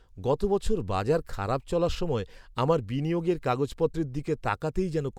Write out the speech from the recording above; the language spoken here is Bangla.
গত বছর বাজার খারাপ চলার সময় আমার বিনিয়োগের কাগজপত্রের দিকে তাকাতেই যেন